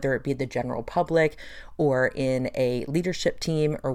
it be the general public or in a leadership team or